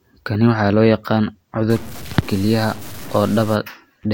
Kani waxa loo yaqaan cudur kalyaha oo daba